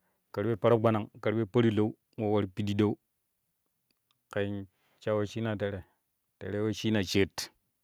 karɓe paragbanang karɓe parlau we war pididou ken sha wesshina tere tere wesshina sheet